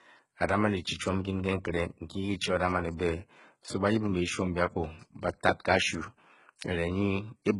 aadaman e chi chiom nkin ke nkere. nki ki-chia o o da man e be-e so ba yip byishuo mbi akwu ba kashu erenghe nyi